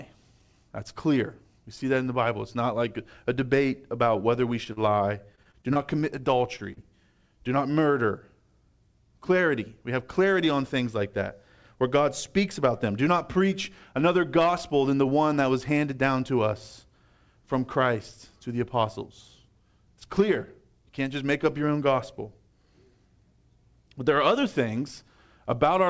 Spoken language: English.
That's clear. We see that in the Bible. It's not like a debate about whether we should lie. Do not commit adultery. Do not murder. Clarity. We have clarity on things like that, where God speaks about them. Do not preach another gospel than the one that was handed down to us from Christ to the apostles. It's clear. You can't just make up your own gospel. But there are other things about our